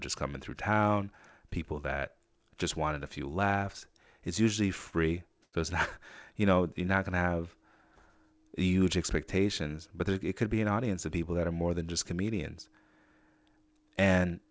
just coming through town, people that just wanted a few laughs. It's usually free, so it's not, you know, you're not gonna have huge expectations, but there, it could be an audience of people that are more than just comedians. And